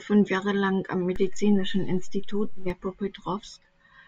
fünf Jahre lang am Medizinischen Institut Dnipropetrowsk,